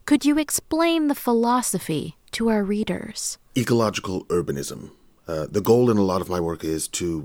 Could you explain the philosophy to our readers? Ecological urbanism. Uh, the goal in a lot of my work is to